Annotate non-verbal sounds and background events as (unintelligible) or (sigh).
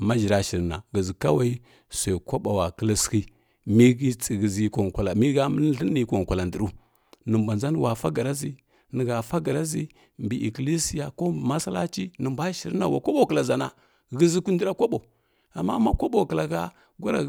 Maʒəra shirina ghəʒi naawai suja kobowa kəli sigh mehə tsi ghəʒi konkuala mehg məl lənini hwan hwala ndru nimbua nʒa mulula sa gdari ʒə nihə sa gəriʒi mbi kligiya ho mbi masalachi nimbua shirina ula kobo kla ʒana ghəzi ndra kobo (unintelligible) alluta mokobo kləhə sura